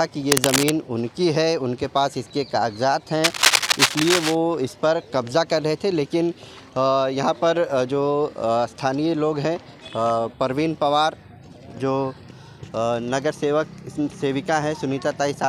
कि ये ज़मीन उनकी है उनके पास इसके कागजात हैं इसलिए वो इस पर कब्ज़ा कर रहे थे लेकिन यहाँ पर जो स्थानीय लोग हैं परवीन पवार जो नगर सेवक सेविका हैं सुनीता ताई